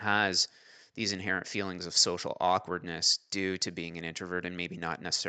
has these inherent feelings of social awkwardness due to being an introvert and maybe not necessarily